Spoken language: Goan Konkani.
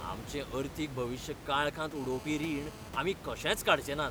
आमचें अर्थीक भविश्य काळखांत उडोवपी रीण आमी कशेच काडचे नात!